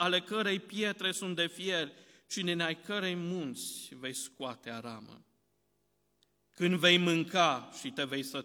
ale cărei pietre sunt de fier și din ai cărei munți vei scoate aramă. Când vei mânca și te vei